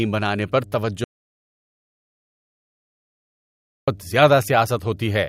Team بنانے پر توجہ بہت زیادہ سیاست ہوتی ہے۔